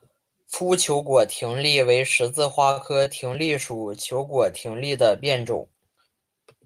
粗球果葶苈为十字花科葶苈属球果葶苈的变种。